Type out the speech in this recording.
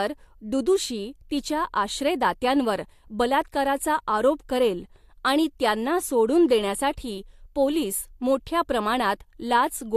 दुदुशी तिच्या आश्रयदात्यांवर बलात्काराचा आरोप करेल आणि त्यांना सोडून देण्यासाठी पोलिस मोठ्या प्रमाणात लाच